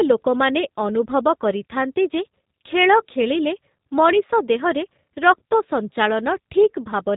ଲୋକମାନେ ଅନୁଭବ କରିଥାନ୍ତି ଯେ ଖେଳ ଖେଳିଲେ ମଣିଷ ଦେହରେ ରକ୍ତ ସଂଞ୍ଚାଳନ ଠିକ ଭାବରେ